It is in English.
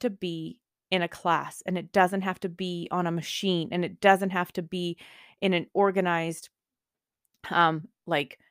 to be in a class, and it doesn't have to be on a machine, and it doesn't have to be in an organized, um, like